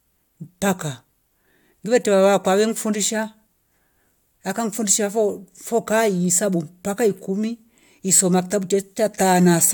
mpaka vile tewawa kwale nkufundisha akamfundisha fo- foka isabu mpaka isoma kitabu cha chaste cha tanasa